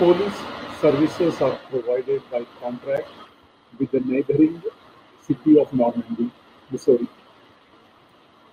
Police services are provided by contract with the neighboring City of Normandy, Missouri.